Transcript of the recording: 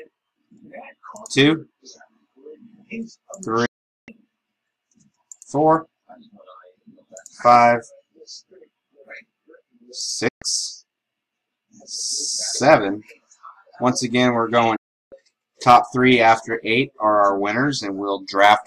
two, three, four, five, six, seven. Once again, we're going Top three after eight are our winners, and we'll draft